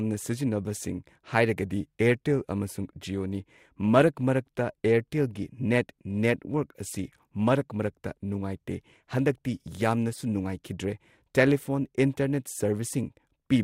ꯌꯥꯝꯅ ꯁꯤꯖꯤꯟꯅꯕꯁꯤꯡ ꯍꯥꯏꯔꯒꯗꯤ ꯑꯌꯥꯔꯇꯦꯜ ꯑꯃꯁꯨꯡ ꯖꯤꯌꯣꯅꯤ ꯃꯔꯛ ꯃꯔꯛꯇ ꯑꯌꯥꯔꯇꯦꯜꯒꯤ ꯅꯦꯠ ꯅꯦꯠꯋꯥꯔꯛ ꯑꯁꯤ ꯃꯔꯛ ꯃꯔꯛꯇ ꯅꯨꯉꯥꯏꯇꯦ ꯍꯟꯗꯛꯇꯤ ꯌꯥꯝꯅꯁꯨ ꯅꯨꯉꯥꯏꯈꯤꯗ꯭ꯔꯦ ꯇꯦꯂꯤꯐꯣꯟ ꯏꯟꯇꯔꯅꯦꯠ ꯁꯥꯔꯕꯤꯁꯁꯤꯡ ꯄꯤꯕ